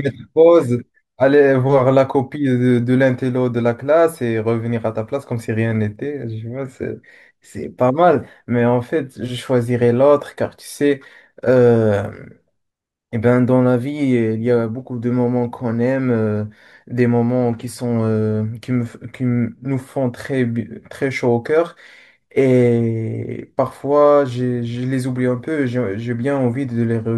mettre pause, aller voir la copie de, de l'intello de la classe et revenir à ta place comme si rien n'était. Je vois, c'est, c'est pas mal. Mais en fait, je choisirais l'autre car tu sais, euh, eh ben, dans la vie, il y a beaucoup de moments qu'on aime, euh, des moments qui sont, euh, qui me, f- qui me- nous font très, bu- très chaud au cœur. Et parfois, je, je les oublie un peu, j'ai j'ai bien envie de les